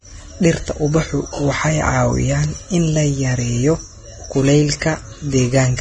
Dhirta ubaxu waxay caawiyaan in la yareeyo kuleylka deegaanka.